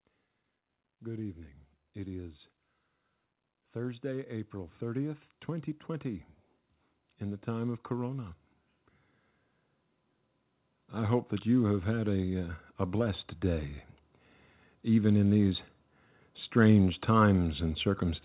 Good evening. It is Thursday, April 30th, 2020, in the time of Corona. I hope that you have had a, uh, a blessed day, even in these strange times and circumstances.